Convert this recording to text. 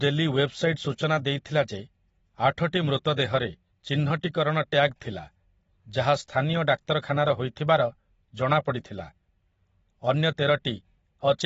daily' website ସୂଚନା ଦେଇଥିଲା ଯେ ଆଠଟି ମୃତଦେହରେ ଚିହ୍ନଟୀକରଣ ଟ୍ୟାଗ୍ ଥିଲା, ଯାହା ସ୍ଥାନୀୟ ଡାକ୍ତରଖାନାର ହୋଇଥିବାର ଜଣାପଡ଼ିଥିଲା, ଅନ୍ୟ ତେରଟି